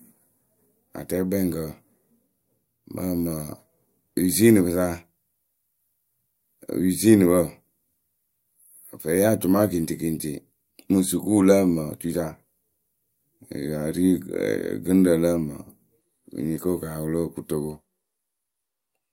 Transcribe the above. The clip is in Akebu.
atɛɛkpɛŋkǝ, mɨ mɨ wizinǝpǝ sa wizinǝpǝ fɛɛyeeacʊmayǝ kiŋtikiŋti mɨ suukuu lǝ mɨ tuyǝ sa Yǝ yǝ ri gɨŋrǝ lǝ kǝnyɩŋkokǝ ya wɨ lo kuŋ togo.